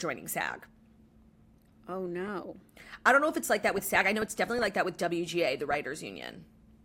joining sag oh no i don't know if it's like that with sag i know it's definitely like that with wga the writers union